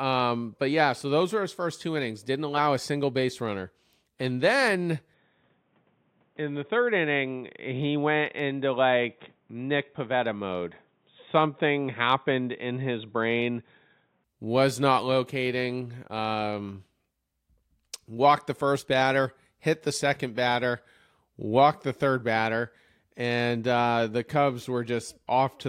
um, but yeah, so those were his first two innings. Didn't allow a single base runner, and then in the third inning, he went into like Nick Pivetta mode. Something happened in his brain, was not locating. Um, walked the first batter, hit the second batter walked the third batter, and uh, the Cubs were just off to